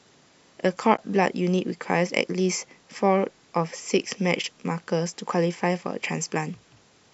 A cord blood unit requires at least four of six matched markers to qualify for A transplant